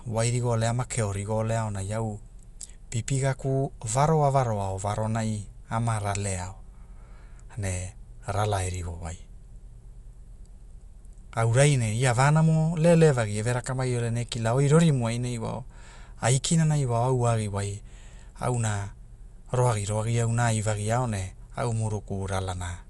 wai rigo ole ama keo rigo ole aonai au, pipigaku, varo a varoao varonai, ama raleao, ne, rala e rigo wai, aurai ne ia vanamo, lele vagi eve rakamai ole ne e ekilao oi rorimuai neiwao, aikina naiwao au a agi wai, auna, roagi roagi auna a aivagiao ne, au muruku ralana,